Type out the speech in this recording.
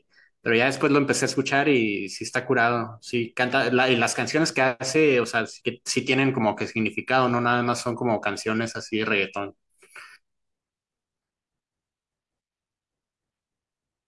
Pero ya después lo empecé a escuchar y sí está curado, sí canta, la- y las canciones que hace, o sea, sí, que, sí tienen como que significado, no nada más son como canciones así de reggaetón.